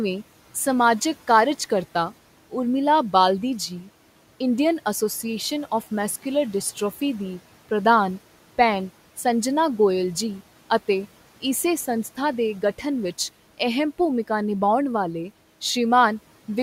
ਜਿਵੇਂ ਸਮਾਜਿਕ ਕਾਰਜਕਰਤਾ, Urmila Baldi ji, Indian Association of Muscular Dystrophy ਦੀ ਪ੍ਰਧਾਨ ਭੈਣ ਸੰਜਨਾ ਗੋਇਲ ਜੀ ਅਤੇ ਇਸੇ ਸੰਸਥਾ ਦੇ ਗਠਨ ਵਿੱਚ ਅਹਿਮ ਭੂਮਿਕਾ ਨਿਭਾਉਣ ਵਾਲੇ ਸ਼੍ਰੀਮਾਨ